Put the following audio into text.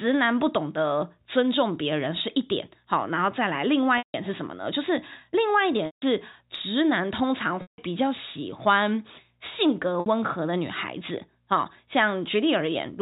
直男不懂得尊重别人是一点，好，然后再来，另外点是什么呢？就是另外一点是，直男通常比较喜欢性格温和的女孩子。好，像举例而言，如